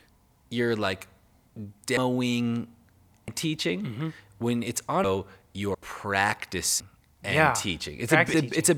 you're like demoing teaching mm-hmm. when it's on video you're practicing and yeah. teaching. It's practicing it's a it's a